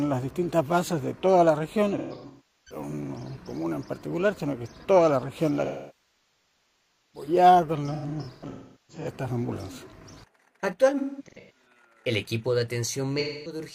las distintas bases de toda la región. Esto no es para un común en particular, sino que es toda la región la apoyar con con la presencia de estas ambulancias. Actualmente, el equipo de atención